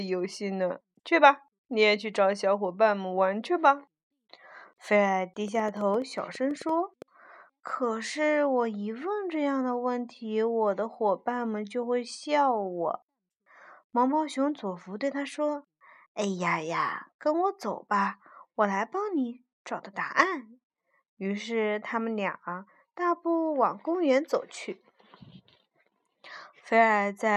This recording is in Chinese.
游戏呢。去吧，你也去找小伙伴们玩去吧。菲尔低下头，小声说：“可是我一问这样的问题，我的伙伴们就会笑我。”毛毛熊佐福对他说：“哎呀呀，跟我走吧，我来帮你找到答案。”于是他们俩大步往公园走去。菲尔在